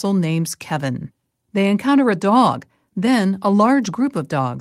names Kevin. They encounter a dog, then a large group of dogs